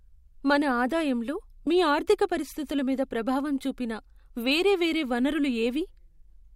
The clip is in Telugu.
మన ఆదాయంలో మీ ఆర్థిక పరిస్థితుల మీద ప్రభావం చూపిన వేరే వేరే వనరులు ఏవి?